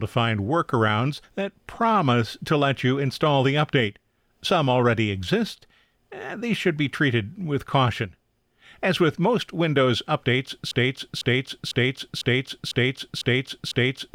to find workarounds that promise to let you install the update. Some already exist, and these should be treated with caution. As with most Windows updates, installations.